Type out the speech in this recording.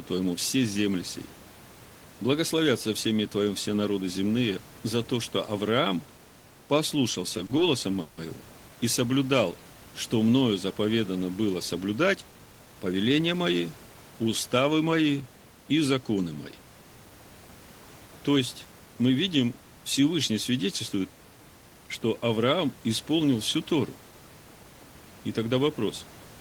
твоему все земли сии благословятся всеми твоим все народы земные, за то, что Авраам послушался голоса моего и соблюдал, что мною заповедано было соблюдать, повеления мои, уставы мои и законы мои. То есть, мы видим, Всевышний свидетельствует, что Авраам исполнил всю Тору. И тогда вопрос,